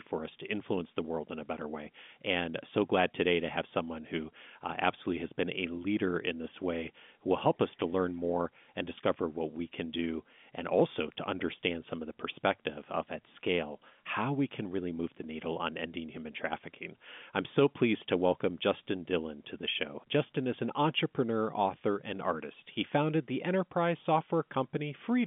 for us to influence the world in a better way. And so glad today to have someone who uh, absolutely has been a leader in this way who will help us to learn more and discover what we can do and also to understand some of the perspective of at scale how we can really move the needle on ending human trafficking. I'm so pleased to welcome Justin Dillon to the show. Justin is an entrepreneur, author, and artist. He founded the enterprise software company Freedom